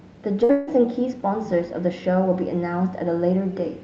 the judges and key sponsors of the show will be announced at a later date